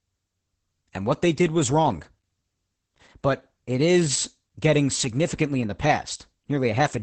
And what they did was wrong. But it is getting significantly in the past, nearly a half a